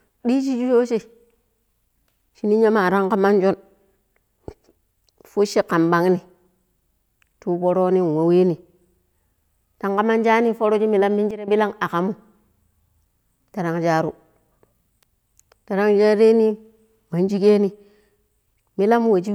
Diiji shi shooje shi ninya ma tanko manshun fushi kan ɓaanni tuyu fooroni wa weni. Tanko man-shaani fooro shi milammingirem akamm taran shaaru taran shaarini man shikeeni. Milam we shi